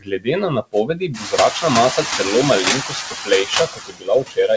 Glede na napovedi bo zračna masa celo malenkost toplejša, kot je bila včeraj in